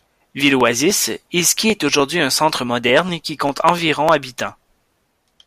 Ville-oasis, Izki est aujourd'hui un centre moderne qui compte environ habitants.